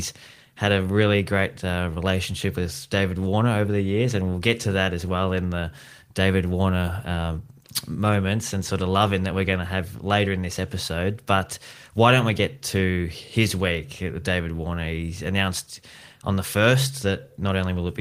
had a really great uh, relationship with David Warner over the years, and we'll get to that as well in the David Warner. Um, moments and sort of loving that we're going to have later in this episode. But why don't we get to his week, David Warner? He's announced on the first that not only will it